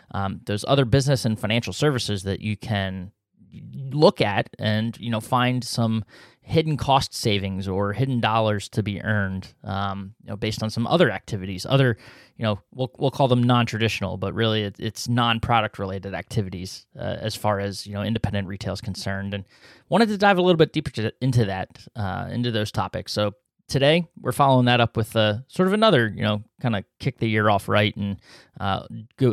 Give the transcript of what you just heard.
um, those other business and financial services that you can look at and you know find some hidden cost savings or hidden dollars to be earned um, you know based on some other activities other you know we'll we'll call them non-traditional, but really it, it's non-product related activities uh, as far as you know independent retail is concerned. And wanted to dive a little bit deeper to, into that uh, into those topics. So today we're following that up with a, uh, sort of another you know kind of kick the year off right and uh, go,